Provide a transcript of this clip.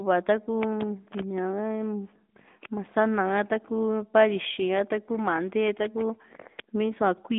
taku ña´ha masana ha taku parixi ha taku mante taku mii so´a kuíí